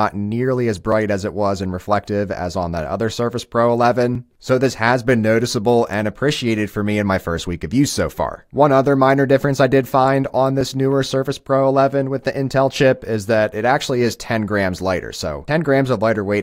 not nearly as bright as it was in reflective as on that other Surface Pro 11. So this has been noticeable and appreciated for me in my first week of use so far. One other minor difference I did find on this newer Surface Pro 11 with the Intel chip is that it actually is 10 grams lighter. So 10 grams of lighter weight